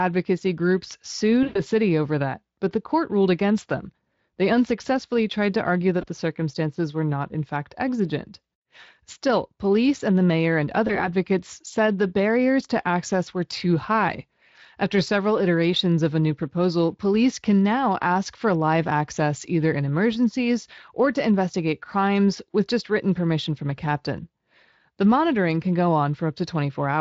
advocacy groups sued city over that, but the court ruled against them. They unsuccessfully tried to argue that the circumstances were not, in fact, exigent. Still, police and the mayor and other advocates said the barriers to access were too high. After several iterations of a new proposal, police can now ask for live access either in emergencies or to investigate crimes with just written permission from a captain. The monitoring can go on for up to 24